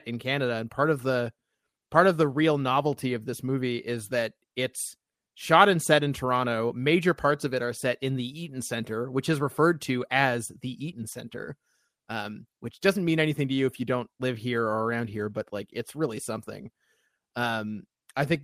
in Canada. And part of the part of the real novelty of this movie is that it's shot and set in Toronto. Major parts of it are set in the Eaton Center, which is referred to as the Eaton Center um, which doesn't mean anything to you if you don't live here or around here, but like it's really something. Um, I think